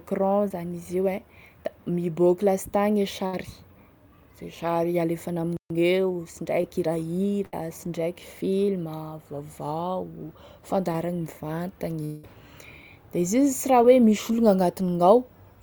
écran zany izy io e, da miboaky lastagne e sary, ze sary alefany amigneo, sy ndraiky hirahira, sy ndraiky filma, vaovao, fandaharagny mivantagny, da izy io zany sy raha hoe misy olo agnatine ao